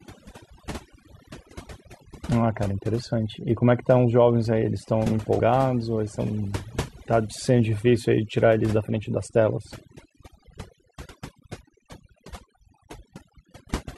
Ah, cara, interessante. E como é que estão os jovens aí? Eles estão empolgados ou eles estão... Tá sendo difícil aí tirar eles da frente das telas?